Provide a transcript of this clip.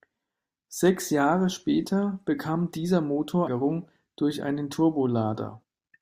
Sechs Jahre später bekam dieser Motor Leistungssteigerung durch einen Turbolader.